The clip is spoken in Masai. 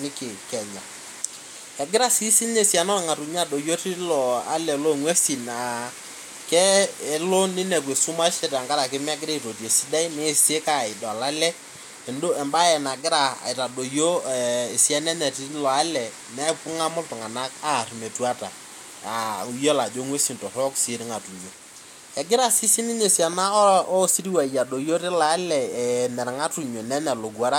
otaaniki kenya egira si esiana orngatunyo adoyio kelo ninepu esumash nisik aingua olale embae nagira aitadoyio esiana enye tilo ale nengamu ltunganak aar metua amu iyolo ajo ngwesi torok irngatunyo egira si esiana osirwai adoyio tilo ale tenkaraki enya irngatunyo nenya lowuarak